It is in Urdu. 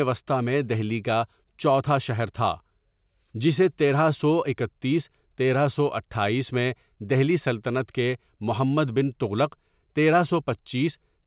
وسطی میں دہلی کا چوتھا شہر تھا جسے تیرہ سو ایکتیس، تیرہ سو اٹھایس میں دہلی سلطنت کے محمد بن تغلق تیرہ سو پنچیس